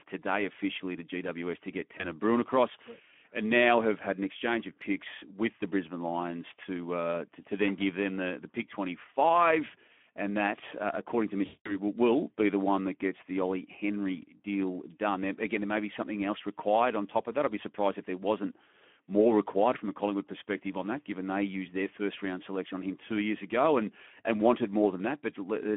today officially to GWS to get Tanner Bruhn across. Right. And now have had an exchange of picks with the Brisbane Lions to uh, to, to then give them the, the pick 25 and that, uh, according to Mitch will, will, be the one that gets the Ollie Henry deal done. There, again, there may be something else required on top of that. I'd be surprised if there wasn't more required from a Collingwood perspective on that, given they used their first round selection on him two years ago and, and wanted more than that. But